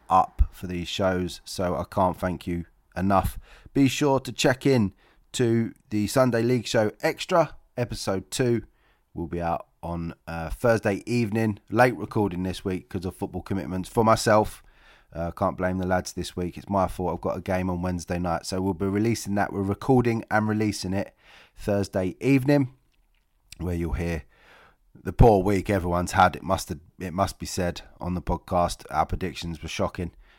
up for these shows, so I can't thank you enough. Be sure to check in to the Sunday League Show Extra, episode two. will be out on uh, Thursday evening, late recording this week because of football commitments for myself. Uh, can't blame the lads this week. It's my fault. I've got a game on Wednesday night. So we'll be releasing that. We're recording and releasing it Thursday evening, where you'll hear the poor week everyone's had. It must, it must be said on the podcast. Our predictions were shocking.